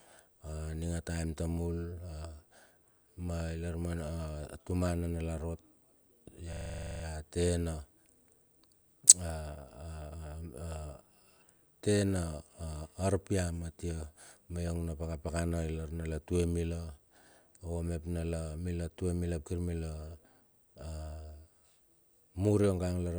Aningtaem tamul ma ilar mana atuma nanalar ot ya kena a a a a ken na arpiam atia me yong na pakapakanailar na la tue mila vua ap na la tue mila a amur yongan yang la